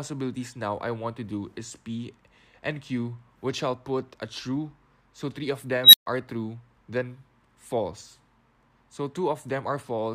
possibilities now I want to do is P and Q, which I'll put a true. So three of them are true, then false. So two of them are false,